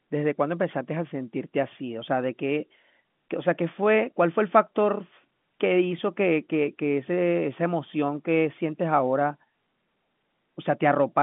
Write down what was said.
¿desde cuándo empezaste a sentirte así? O sea, ¿de qué, qué- o sea, qué fue, cuál fue el factor que hizo que, que, que ese, esa emoción que sientes ahora? O sea, te arropar